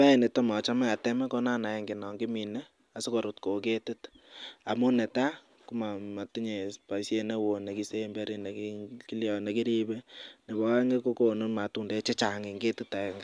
netam achame atem ko non aenge nonkimine asikorut kou ketit, amun netaa komatinye baishet neoo nekisemberi nekiribee nebo ae'ng kokonu matundek chechang eng ketit ange